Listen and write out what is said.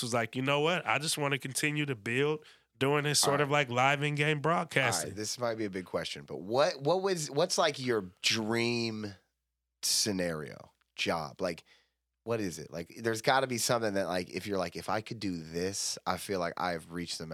was like, you know what? I just want to continue to build doing this sort right. of like live in game broadcasting. Right, this might be a big question, but what what was what's like your dream scenario job? Like, what is it? Like, there's got to be something that like if you're like if I could do this, I feel like I've reached the